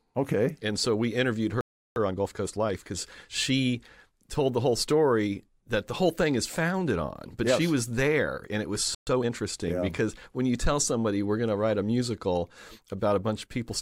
Okay, and so we interviewed her on Gulf Coast Life because she told the whole story that the whole thing is founded on. But yes. she was there, and it was so interesting yeah. because when you tell somebody we're going to write a musical about a bunch of people